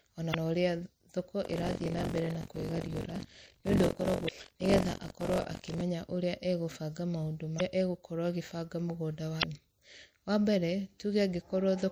ona ũrĩa thoko ĩrathiĩ na mbere na kwĩgariũra, nĩ ũndũ ũkoragwo nĩgetha akorwo akĩmenya ũrĩa egũbanga maũndũ ũrĩa egũkorwo agĩbanga mũgũnda wake. Wa mbere, tuge angĩkorwo